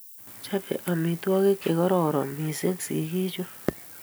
Chope amitwogik che kororon missing' sigik chuk